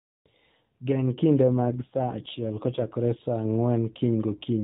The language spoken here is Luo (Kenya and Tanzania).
Geng' kinde mag saaachiel kochakore saa ang'wen kiny gokinyi